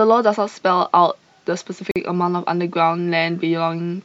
law does not spell out the specific amount of underground land belonging